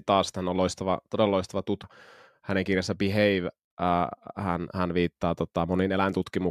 taas, että hän on loistava, todella loistava tutkija hänen kirjassa Behave, ää, hän, hän viittaa tota, moniin eläintutkimuksiin,